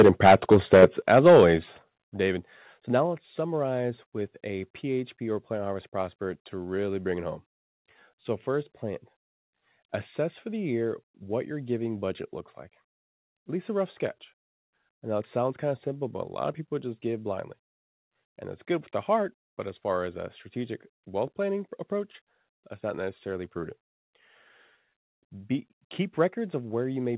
and practical steps, as always, David. So now let's summarize with a PHP or plant harvest prosper to really bring it home. So first, plant. Assess for the year what your giving budget looks like. At least a rough sketch. I know it sounds kind of simple, but a lot of people just give blindly. And it's good with the heart, but as far as a strategic wealth planning approach, that's not necessarily prudent. Be, keep records of where you may